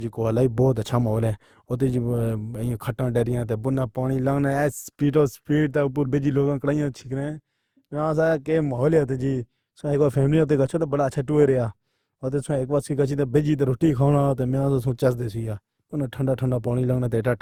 والا ہی بہت اچھا ماحول اے اوہ تیز ہی کھٹا ٹہریا تے پاݨی لگݨا سپیڈ تے سپیڈ تاں پر بھیجی لوک کلا کھیتر۔ میں دے ماحول عتی جی اک واری فیملی تک اچھا ٹور رہا۔ اک بس دی گھنٹی بجی تو روٹی کھاݨا تو میں چاچی کوں ٹھنڈا ٹھنڈا پاݨی لگݨ تیرا